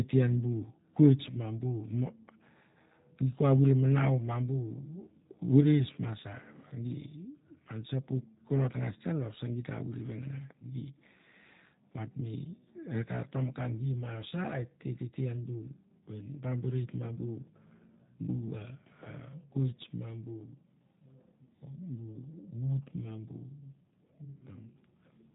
te ian bu koits ma bu gi ko awil manau ma bu wuris ma sa, mi gi man sa puk konot ngas te vav sa git ta awil venengan gi, bat mi et ta tomkan gi ma sa a et te tete an bu bambirit ma bu, bua a koits ma bu, bu vut ma bu